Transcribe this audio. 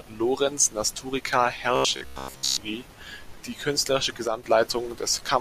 Lorenz Nasturica-Herschcowici die künstlerische Gesamtleitung des